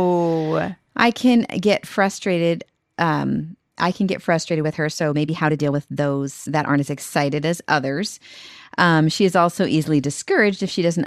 Oh, I can get frustrated. Um, I can get frustrated with her. So maybe how to deal with those that aren't as excited as others. Um, she is also easily discouraged if she doesn't